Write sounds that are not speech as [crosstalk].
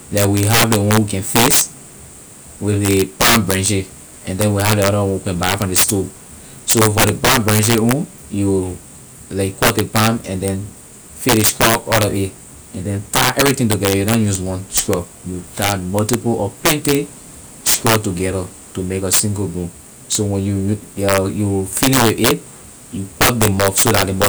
like we have ley one we can fix with ley palm branches and then we have ley other one we can buy from ley store so for ley palm branches own you will like cut the palm and then fix ley straw outta a and then tie everything together you will na use one straw you will tie multiple or plenty straw together to make a single broom so when you [hesitation] you finish with it you cut ley mouth so that ley mouth